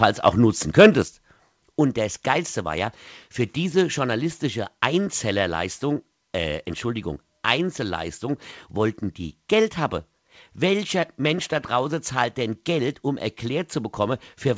auch nutzen könntest? Und das Geilste war ja, für diese journalistische Einzellerleistung, äh, Entschuldigung, Einzelleistung, wollten die Geld haben. Welcher Mensch da draußen zahlt denn Geld, um erklärt zu bekommen, für